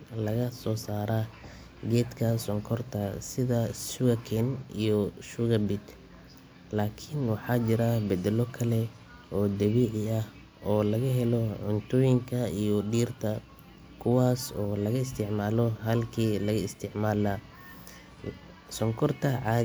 laga soosaaray geedka sonkorta sida sugarcane iyo sugar beet. Laakiin waxaa jira beddelo kale oo dabiici ah oo laga helo cuntooyinka iyo dhirta kuwaas oo laga isticmaalo halkii laga isticmaali lahaa sonkorta